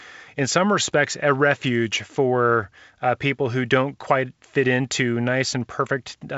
in some respects a refuge for uh, people who don't quite fit into nice and perfect